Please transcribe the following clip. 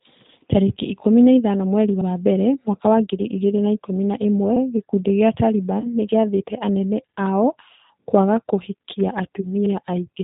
Tarĩki ikũmi na ithano mweri wa mbere mwaka wa ngiri igĩrĩ na ikũmi na ĩmwe gĩkundi gĩa Taliban nĩgĩathĩte anene ao kwaga kũhikia atumia aingĩ.